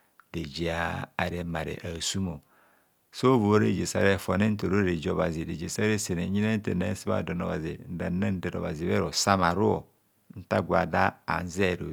rejea remare asum sovo ra reje sare fore nforora reje obhazi reje sa re sene nyina nta na se bha don obhazi nna ntar obazi bhero sanaru nta gwo ada anze robhen